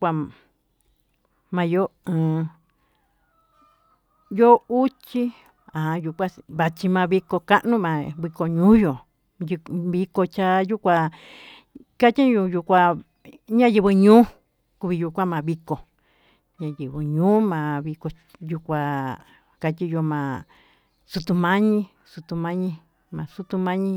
kuan mayo'ó an yo'ó uchí ha maxima'a vko kanó ma'a viko ñuyuu yi viko chayuu kuá kachiyo yuu kua maviko ño'o kuyuu kua ma'a viko ña'a ñinguó ñoma'a maviko yuu kuá kayiyo ma'a xutu mañii, xhitumañi ma'a xhitumayi